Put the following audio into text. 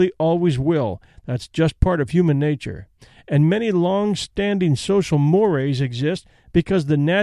always will. That's just part of human nature. And many long standing social mores exist because the